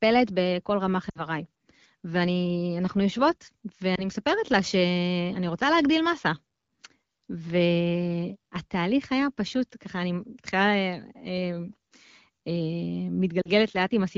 מטפלת בכל רמ"ח איבריי. ואנחנו יושבות, ואני מספרת לה שאני רוצה להגדיל מסה. והתהליך היה פשוט, ככה אני מתחילה, אה, אה, אה, מתגלגלת לאט עם